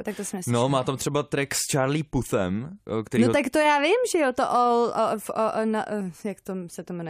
tak to jsme No, má tam třeba track s Charlie Puthem, eh, který... No tak to já vím, že jo, to all, all, all, all na, eh, jak to se to jmenuje,